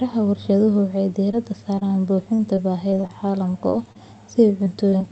Beeraha warshaduhu waxay diiradda saaraan buuxinta baahida caalamiga ah ee cuntooyinka